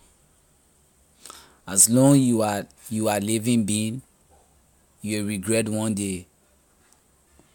as long you are you are living being you will regret one day